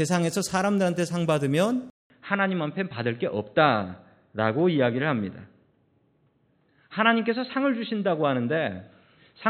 세상에서 사람들한테 상 받으면 하나님 앞편 받을 게 없다라고 이야기를 합니다. 하나님께서 상을 주신다고 하는데 상